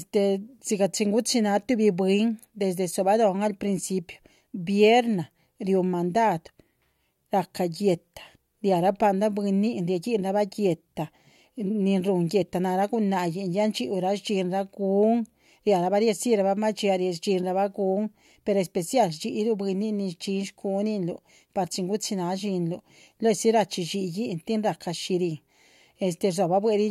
Este dzigah chin guchinaha tuhbi bwín desde dzobalóho al principio vierna riúh mandaduh rahca guéhta riah rah paldah bwínin riaguihinrabah guéhta nin rúhu. guéhta náhara guná yin ya ndxhíuhraa shdxínrah gun riah rabah riadzirabah mah dxiáa riacah rahbah gun per especial shdxíyiluh bwínin nin shdxín shcuhuninluh. par chin guchi náha dxínluh luezi rachxí dxi´yin tin rahca shihrín este rdzóhobah buehlinchxí